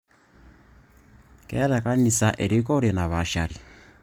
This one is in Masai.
Keeta kanisa erikore napaashari